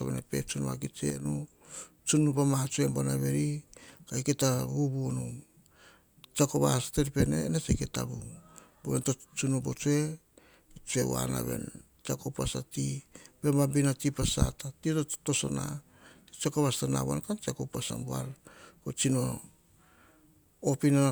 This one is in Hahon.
sova nene pe tsun vakits enu. Tsunu pama tsoe buar veri ka-kita vuvunu. Tsiako vavasata er pene ene tse kita vu povene to tsunu pama tsoe to tsoe woana veni. Tsiako upas ati baim abin asata pasata, titoh totosona. To tsiako vava sata kan tsiako upas abuar. Koh tsino op inana